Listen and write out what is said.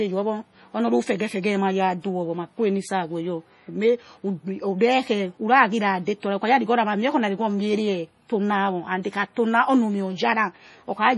you wor aor rufe̱gẹ fe̱ ge̱ ma̱ ya do wor ma kyi eni saweh your may ure̱ uraghi ra detor ra kha ya righorami oni arighori omi re tonawo and ekhatona omi omi anyara okha